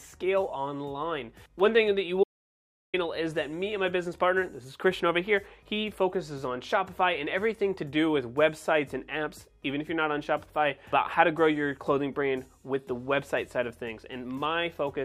scale online. One thing that you will channel is that me and my business partner, this is Christian over here, he focuses on Shopify and everything to do with websites and apps even if you're not on Shopify, about how to grow your clothing brand with the website side of things. And my focus